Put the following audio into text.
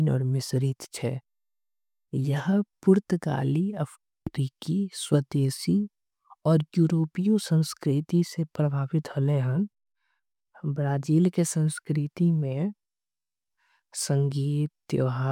और मिश्रित छे। यहां पुर्तगाली अफ्रीकी स्वदेशी यूरोपीय से प्रभावित। होई छे ब्राजील के संस्कृती में संगीत त्यौहार